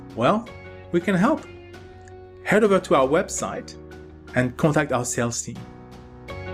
Well, we can help. Head over to our website and contact our sales team.